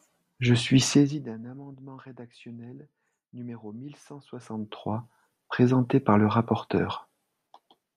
Je suis saisi d’un amendement rédactionnel, numéro mille cent soixante-trois, présenté par le rapporteur.